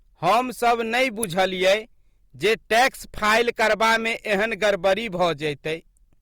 हमसभ नहि बुझलियै जे टैक्स फाइल करबामे एहन गड़बड़ी भऽ जयतै।